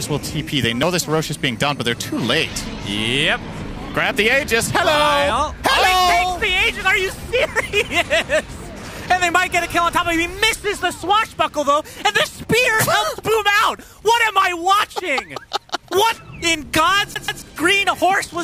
will TP. They know this Rosh is being done, but they're too late. Yep. Grab the Aegis. Hello! Hello! Hello! Oh, he takes the Aegis! Are you serious? and they might get a kill on top of him. He misses the swashbuckle, though, and the spear helps Boom out. What am I watching? what in God's green horse was